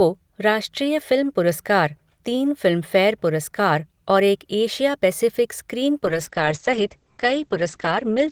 को राष्ट्रीय फिल्म पुरस्कार, तीन फिल्मफेयर पुरस्कार और एक एशिया पेसिफिक स्क्रीन पुरस्कार सहित कई पुरस्कार मिल